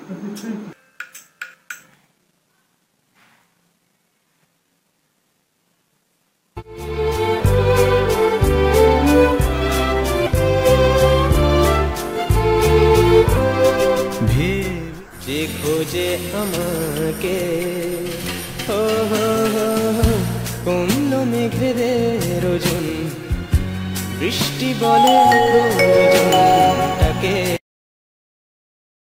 যে আমাকে ও হো হো কমল মেঘেদের ওজন বৃষ্টি বলে রোজনটাকে